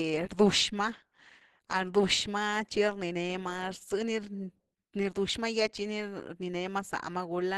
de rdux ma, rdwxma tchi rninema rzy ni, ni rdux ma gy ah tchi ni rninee ma zama gula